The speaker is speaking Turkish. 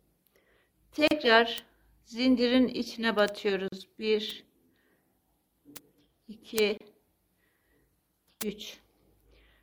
Tekrar zincirin içine batıyoruz. 1 2 3